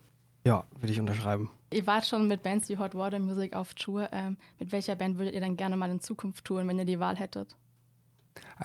Ja, würde ich unterschreiben. Ihr wart schon mit Bands wie Hot Water Music auf Tour. Ähm, mit welcher Band würdet ihr dann gerne mal in Zukunft touren, wenn ihr die Wahl hättet?